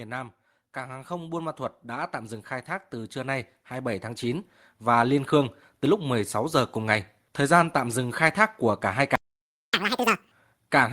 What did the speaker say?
miền Nam, Cảng hàng không Buôn Ma Thuột đã tạm dừng khai thác từ trưa nay 27 tháng 9 và Liên Khương từ lúc 16 giờ cùng ngày. Thời gian tạm dừng khai thác của cả hai cảng là 24 giờ. Cảng